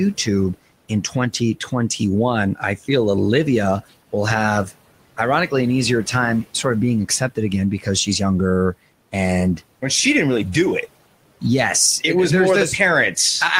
YouTube in 2021. I feel Olivia will have, ironically, an easier time sort of being accepted again because she's younger and. When she didn't really do it. Yes, it was There's more this, the parents.